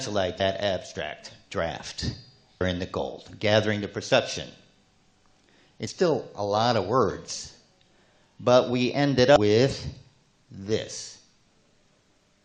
ideas that abstract draft, in the gold, gathering the perception. It's still a lot of words, but we ended with this.